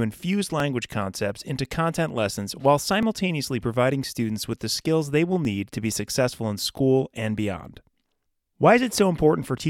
infuse language concepts into content lessons while simultaneously providing students with the skills they will need to be successful in school and beyond? Why is it so important for